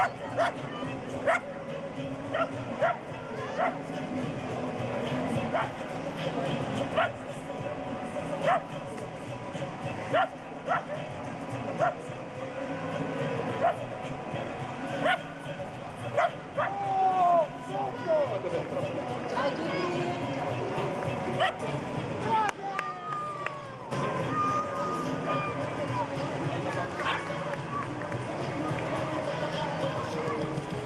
Ai, que